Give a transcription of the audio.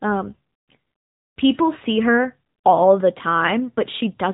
Um, People see her all the time, but she doesn't